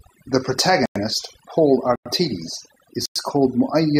The protagonist, Paul Atreides, is called